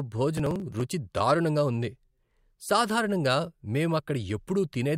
భోజనం రుచి దారుణంగా ఉంది. సాధారణంగా మేము అక్కడ ఎప్పుడూ